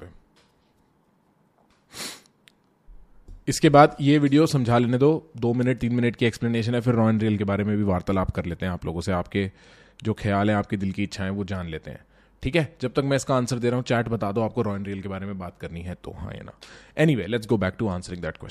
पे इसके बाद ये वीडियो समझा लेने दो दो मिनट तीन मिनट की एक्सप्लेनेशन है फिर रॉ एंड रेल के बारे में भी वार्तालाप कर लेते हैं आप लोगों से आपके जो ख्याल हैं आपके दिल की इच्छाएं वो जान लेते हैं ठीक है जब तक मैं इसका आंसर दे रहा हूँ चैट बता दो आपको रॉ एंड रेल के बारे में बात करनी है तो हाँ ना anyway let's go back to answering that